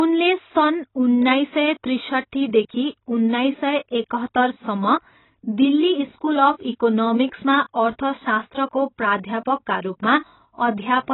उनले सन् उन्नाइस सय त्रिसट्ठीदेखि उन्नाइस सय एकहत्तरसम्म दिल्ली स्कुल अफ इकोनोमिक्समा अर्थशास्त्रको प्राध्यापकका रूपमा अध्यापन